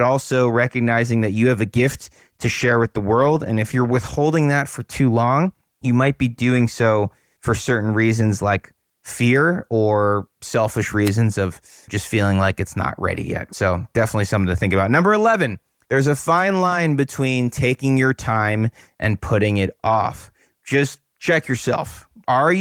also recognizing that you have a gift to share with the world and if you're withholding that for too long you might be doing so for certain reasons like fear or selfish reasons of just feeling like it's not ready yet so definitely something to think about number 11 there's a fine line between taking your time and putting it off just check yourself. Are